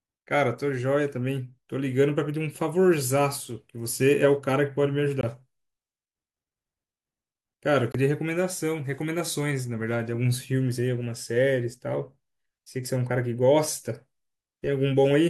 Cara, tô joia também. Tô ligando pra pedir um favorzaço, que você é o cara que pode me ajudar. Cara, eu queria recomendação, recomendações, na verdade, alguns filmes aí, algumas séries e tal. Sei que você é um cara que gosta. Tem algum bom aí?